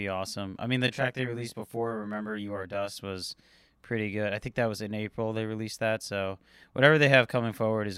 awesome. I mean, the track they released before, remember "You Are Dust," was pretty good. I think that was in April they released that. So whatever they have coming forward is